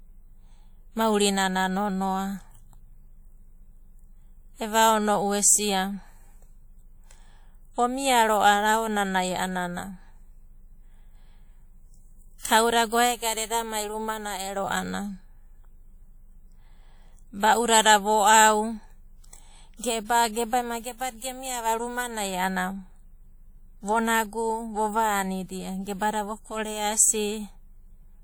maurinana nonoa. E vaono'u esia vomia ro'a aonanai a'ana, kauda goaegada eda mai rumana ero a'ana ba'udada vo'au, geba ema gebada gemiava rumanai a'ana vonagu vovanida, gebada vo koreasi